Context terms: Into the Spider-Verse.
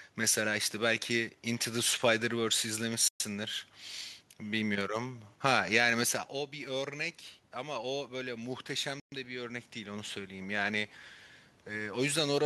mesela işte belki Into the Spider-Verse izlemişsindir. Bilmiyorum. Ha yani mesela o bir örnek ama o böyle muhteşem de bir örnek değil onu söyleyeyim. Yani ee, o yüzden orası